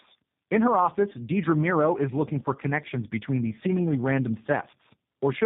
In her office, Dedra Meero is looking for connections between these seemingly random thefts. Or should